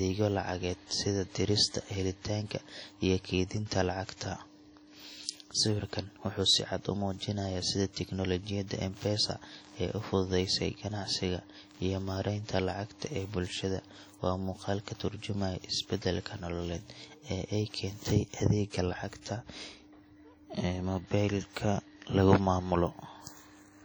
adeegyo lacageed sida dirista, helitaanka, iyo kaydinta lacagaha. Sawirkan wuxuu si cad u muujinayaa sida tiknoolajiyadda M-Pesa ay u fududeysay ganacsiga iyo maaraynta lacagta ee bulshada. Waa muuqaal ka tarjumaya isbeddelka nololeed ee ay keentay adeegga lacagta ee mobilka lagu maamulo.